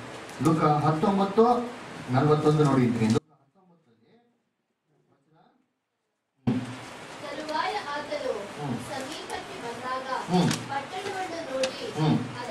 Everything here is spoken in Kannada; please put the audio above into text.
ಲೂಕ ಹತ್ತೊಂಬತ್ತು ನಲ್ವತ್ತೊಂದು ನೋಡಿದ್ರಿ ತರುವಾಯ ಆತನು ಸಮೀಪಕ್ಕೆ ಬಂದಾಗ